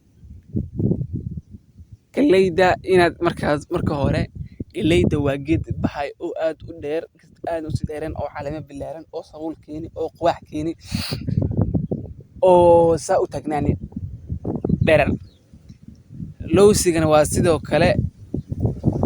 hore galeyda wa geed aad uder oo sawul keni oo saa utagnani lawsigana sido kale